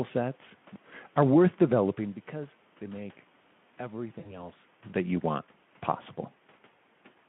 sets are worth developing because they make everything else that you want possible